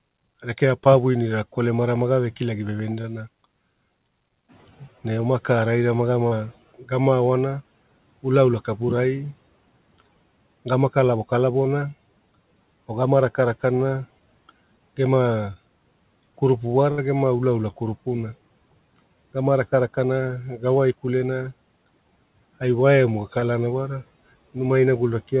rekea pa winira kolemara ma kilagi vevenirana ne oma kara gamaoana ulaula kapurai gama kalavo kalavona o gama rakarakana gema kurupu wara gema ulaula kurupuna. Gema rakarakana gawaikulena ai wae aumo gakalana wara, numa inagulura